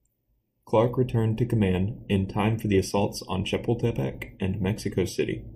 Clarke returned to command in time for the assaults on Chapultepec and Mexico City.